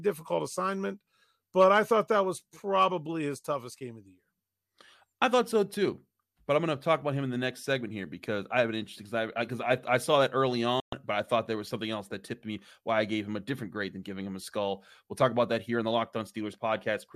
difficult assignment, but I thought that was probably his toughest game of the year. I thought so too but I'm going to talk about him in the next segment here because I have an interest because I because I, I, I, saw that early on, but I thought there was something else that tipped me why I gave him a different grade than giving him a skull. We'll talk about that here in the Locked On Steelers podcast. Chris